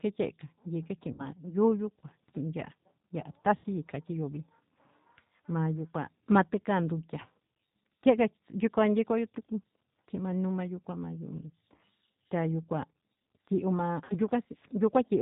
kekenga, ñanichi ma'a yuyukuá kanya'a taxhi nikayiyo vii ma'a yuu kua mandeka tukiá kengan ndikan tekuu ndukió chimayuka nuka mayuu tayuu kuá kiuma ayu axii